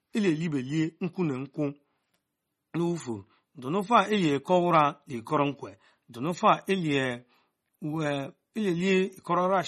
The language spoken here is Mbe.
elialie belieh nkun le-anku le bufurr, nten Afah. Elien ekurr wurang le Ikum nkwe, nten offer clich ent elielie ikir arashi